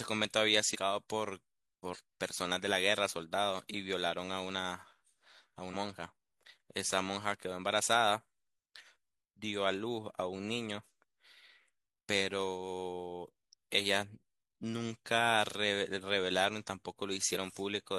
convento había sido atacado por, por personas de la guerra, soldados, y violaron a una, a una monja. Esa monja quedó embarazada, dio a luz a un niño, pero ellas nunca re- revelaron, tampoco lo hicieron público